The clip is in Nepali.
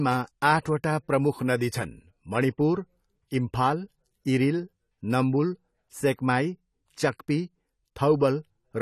आठवटा प्रमुख नदी छन्, मणिपुर, इम्फाल, इरिल, नम्बुल, सेकमाई, चक्पी, थौबल